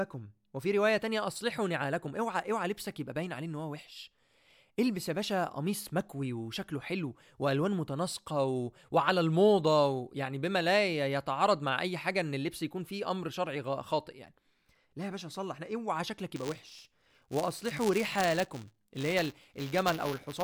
وفي روايه تانية اصلحوا نعالكم اوعى اوعى لبسك يبقى باين عليه ان هو وحش البس يا باشا قميص مكوي وشكله حلو والوان متناسقه و... وعلى الموضه و... يعني بما لا يتعارض مع اي حاجه ان اللبس يكون فيه امر شرعي خاطئ يعني لا يا باشا صلح احنا اوعى شكلك يبقى وحش واصلحوا رحالكم اللي هي الجمل او الحصان